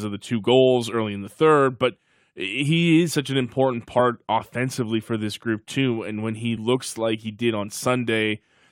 of the two goals early in the third, but – he is such an important part offensively for this group too. And when he looks like he did on Sunday,